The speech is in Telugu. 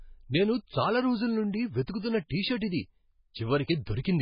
నేను చాలా రోజుల నుండి వెతుకుతున్న టీ షర్ట్ ఇది. చివరికి దొరికింది.